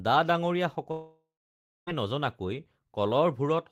ডা-ডাঙৰীয়াসকলে নজনাকৈ কলৰ ভূৰত